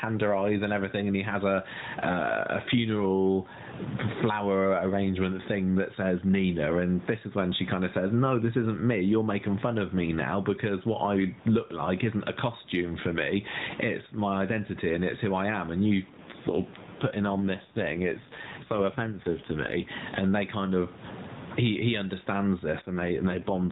panda eyes and everything, and he has a uh, a funeral flower arrangement thing that says Nina, and this is when she kind of says, "No, this isn't me. You're making fun of me now because what I look like isn't a costume for me. It's my identity and it's who I am. And you sort of putting on this thing. It's so offensive to me." And they kind of he he understands this, and they and they bond